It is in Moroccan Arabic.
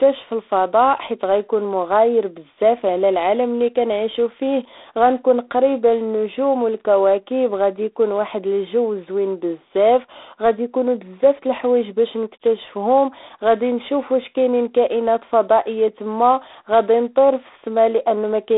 نكتشف الفضاء حيت غيكون مغاير بزاف على العالم اللي كنعيشو فيه و غنكون قريبة للنجوم و الكواكب غادي يكون واحد الجو زوين بزاف غادي يكونو بزاف تلحوايج باش نكتاشفهوم غادي نشوف واش كاينين كائنات فضائية تما غادي نطير فالسما لانه